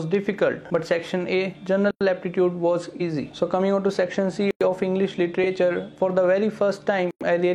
difficult but but section A, general aptitude was easy. So coming on to section C of English literature, for the very first time I really